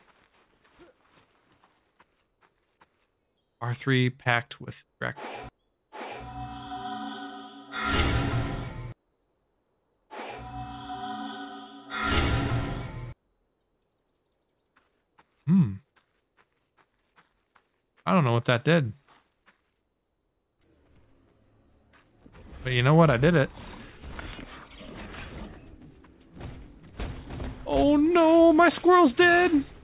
R3 packed with wreck. Hmm. I don't know what that did. But you know what? I did it. Oh no, my squirrel's dead!